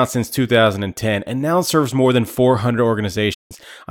since 2010 and now serves more than 400 organizations. I'm